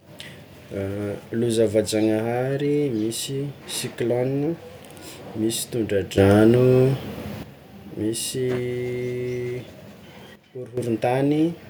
Loza voajagnahary: misy cyclone, misy tondra-drano, misy horohorontany,